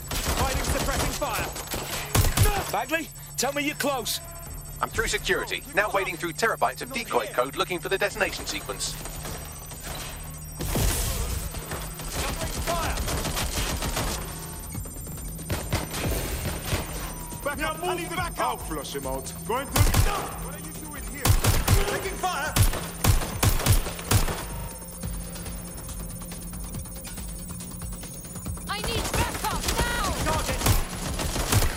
Fighting suppressing fire! Bagley, tell me you're close. I'm through security, now wading through terabytes of decoy code looking for the detonation sequence. Back up, move back up! I'll flush him out. Going to... What are you doing here? Taking fire!